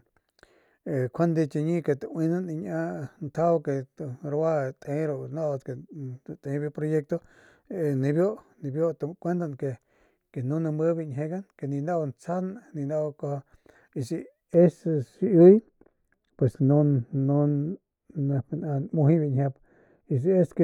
njuande chiñi que taunanan niña njajau que rua te naudat que te biu proyecto nibiu takuendan ke nu name biu ñjiegan ke ni nau ntsjajan que ninau si es xiiuy pus nun nun nep nmujuy biu ñjiepy si es